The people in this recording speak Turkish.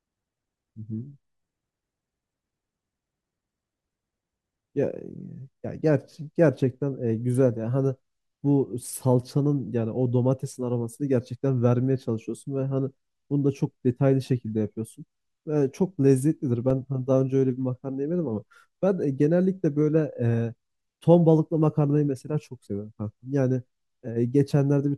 hı hı. Ya, ya ger- gerçekten e, güzel ya. Hani bu salçanın yani o domatesin aromasını gerçekten vermeye çalışıyorsun ve hani bunu da çok detaylı şekilde yapıyorsun. Ve çok lezzetlidir. Ben hani daha önce öyle bir makarna yemedim ama ben e, genellikle böyle e, ton balıklı makarnayı mesela çok seviyorum kankam. Yani e, geçenlerde bir